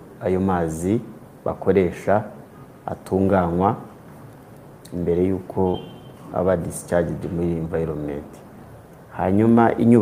ayo mazi bakoresha atunganywa mbere y'uko aba disicagidi muri imvayiromenti hanyuma